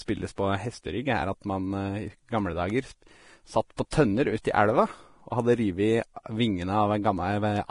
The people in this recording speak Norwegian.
spiller på hesterygg, er at man i gamledager sp satt på tønner ute i elva og hadde rivi a vingene av ei gamma eve